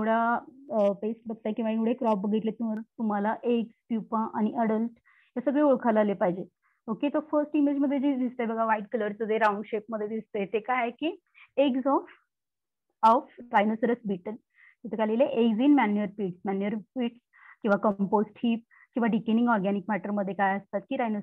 एवढा पेस्ट बघताय किंवा एवढे क्रॉप बघितले तुम्हाला एग्स प्युपा आणि अडल्ट हे सगळे ओळखायला आले पाहिजे ओके तर फर्स्ट इमेज मध्ये जे दिसतंय बघा व्हाईट कलरचं जे राऊंड शेप मध्ये दिसतंय ते काय आहे की eggs of of rhinoceros beetle तिथे काय लिहिले eggs in manure pits manure pit किंवा कंपोस्ट हिप किंवा डिकेनिंग ऑर्गॅनिक मॅटर मध्ये काय असतात की रायनोसरस